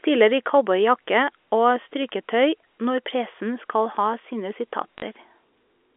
stiller i cowboyjakke og strikketøy når pressen skal ha sine sitater.